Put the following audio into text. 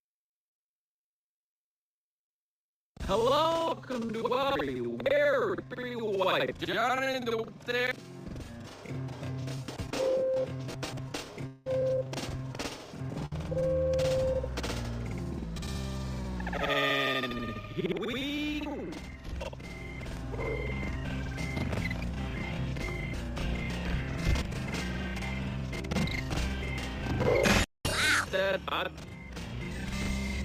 Hello, welcome to where, where, wipe John the there. Wow, dead, Wow,